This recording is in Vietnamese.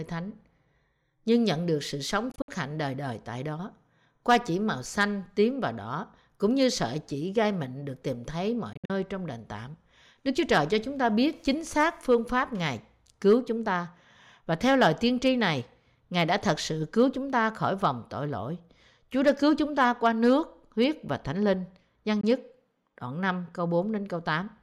thánh, nhưng nhận được sự sống phước hạnh đời đời tại đó. Qua chỉ màu xanh, tím và đỏ, cũng như sợi chỉ gai mịn được tìm thấy mọi nơi trong đền tạm. Đức Chúa Trời cho chúng ta biết chính xác phương pháp Ngài cứu chúng ta và theo lời tiên tri này, Ngài đã thật sự cứu chúng ta khỏi vòng tội lỗi. Chúa đã cứu chúng ta qua nước, huyết và thánh linh. Văn nhất, đoạn 5, câu 4 đến câu 8.